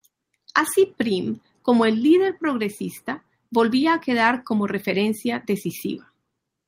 Así Prim, como el líder progresista, volvía a quedar como referencia decisiva.